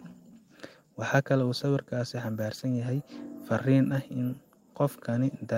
Waxaa kale oo sawirkaasi xambaarsan yahay fariin ah in qofkani